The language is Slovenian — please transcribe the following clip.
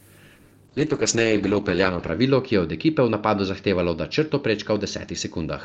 Leto kasneje je bilo vpeljano pravilo, ki je od ekipe v napadu zahtevalo, da črto prečka v desetih sekundah.